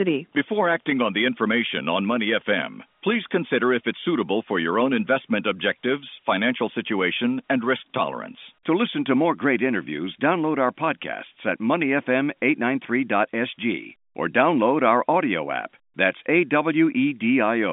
Before acting on the information on Money FM, please consider if it's suitable for your own investment objectives, financial situation, and risk tolerance. To listen to more great interviews, download our podcasts at moneyfm893.sg or download our audio app. That's A W E D I